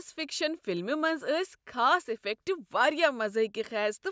fiction فلمہ منٛز ٲسۍ خاص افیکٹ واریاہ مضحکہ خیز